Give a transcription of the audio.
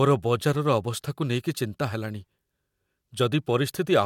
ମୋର ବଜାରର ଅବସ୍ଥାକୁ ନେଇକି ଚିନ୍ତା ହେଲାଣି । ଯଦି ପରିସ୍ଥିତି